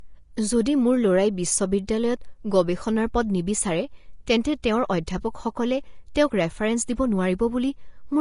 যদি মোৰ লৰাই বিশ্ববিদ্যালয়ত গৱেষণাৰ পদ নিবিচাৰে তেন্তে তেওঁৰ অধ্যাপকসকলে তেওঁক ৰেফাৰেন্স দিব নোৱাৰিব বুলি